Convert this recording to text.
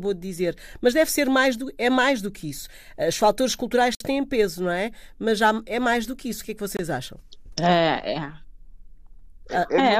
de dizer, mas deve ser mais do, é mais do que isso. Os fatores culturais têm peso, não é? Mas já é mais do que isso. O que é que vocês acham? É, é. é, é, é